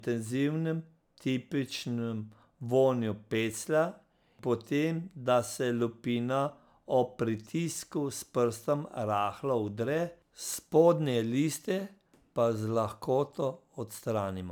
intenzivnem, tipičnem vonju peclja, po tem, da se lupina ob pritisku s prstom rahlo vdre, spodnje liste pa z lahkoto odstranimo.